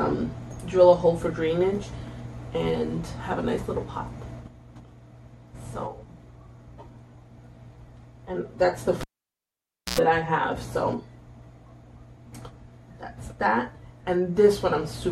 um, drill a hole for drainage and have a nice little pot. And that's the that I have. So that's that. And this one I'm super